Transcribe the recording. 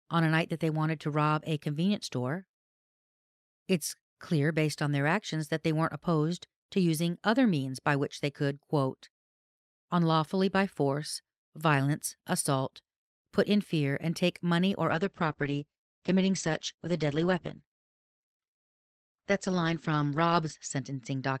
on a night that they wanted to rob a convenience store, it's clear based on their actions that they weren't opposed to using other means by which they could, quote, unlawfully by force, violence, assault, put in fear, and take money or other property, committing such with a deadly weapon. That's a line from Rob's sentencing